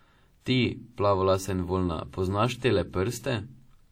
Ti, plavolasa in voljna, poznaš tele prste?